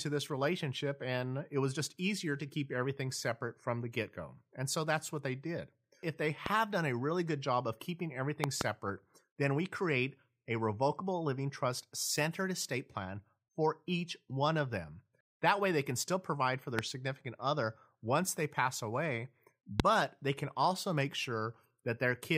this relationship and it was just easier to keep everything separate from the get go. And so that's what they did. If they have done a really good job of keeping everything separate, then we create a revocable living trust centered estate plan for each one of them. That way, they can still provide for their significant other once they pass away, but they can also make sure that their kids